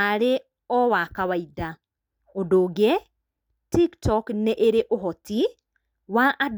tarĩ o wa kawaida. Ũndũ ũngĩ tik tok nĩrĩ ũhoti wa andũ